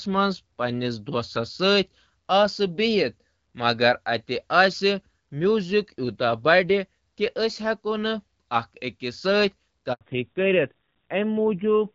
کہِ وجہ سٕتۍ ہیکو نہٕ